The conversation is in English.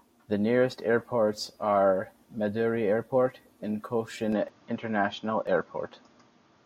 The nearest airports are Madurai Airport and Cochin International Airport.